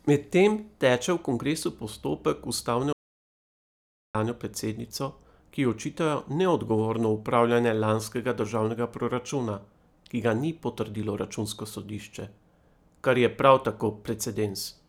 Medtem teče v kongresu postopek ustavne sedanjo predsednico, ki ji očitajo neodgovorno upravljanje lanskega državnega proračuna, ki ga ni potrdilo računsko sodišče, kar je prav tako precedens.